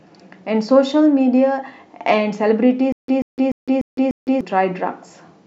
and Social media and celebrities try drugs